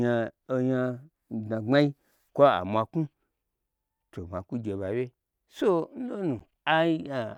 nya onya dnagbmai kwo amwa knwu to ma kwu gye ɓa wye so nlonu a